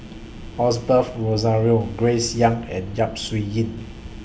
Osbert Rozario Grace Young and Yap Su Yin